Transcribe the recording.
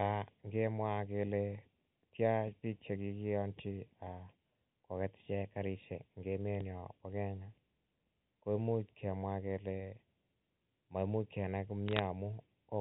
Ngemwa kele tia piik che kikiyanchi koket ichek karishek eng' emenya pa Kenya ko imuch kemwa kele maimuch kenai komye amu